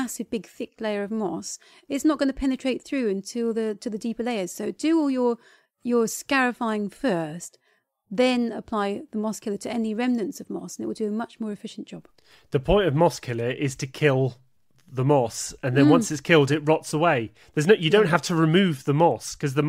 massive big thick layer of moss it's not going to penetrate through until the to the deeper layers so do all your your scarifying first then apply the moss killer to any remnants of moss and it will do a much more efficient job the point of moss killer is to kill the moss and then mm. once it's killed it rots away there's no you don't have to remove the moss because the